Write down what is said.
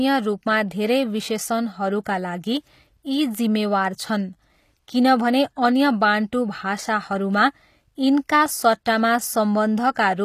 रूपमा धेरै विशेषणहरूका लागि यी जिम्मेवार छन् किनभने अन्य बान्टू भाषाहरूमा यिनका सट्टामा सम्बन्धका